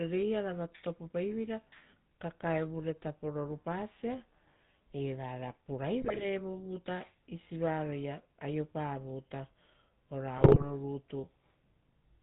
rereiara vatatopopaiveira kakaevure tapo rorupasia. Evara puraivere evovuta isivaroia aiopa vuta ora auero rutu